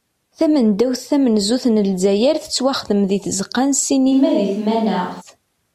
Tamendawt tamenzut n Lezzayer tettwaxdem di tzeqqa n sinima di tmanaɣt.